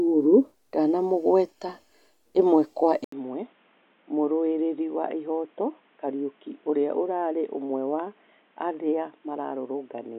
Uhuru ndanamũgweta ĩmwe kwa ĩmwe muruĩrĩri wa ihoto Kariuki ũria ũrarĩ ũmwe wa arĩa mararũrũnganĩte